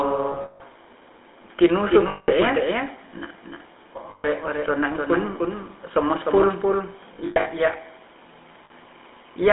kinusu te'e na'ore tunangkun somo spul ya'-